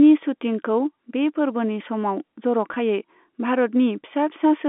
शूटिंखौ बे फोरबोनि समाव जर'खायै भारतनि फिसा फिसा